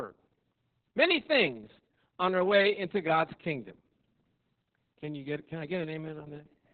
many things on our way into God's kingdom. Can you get can I get an amen on that? Amen.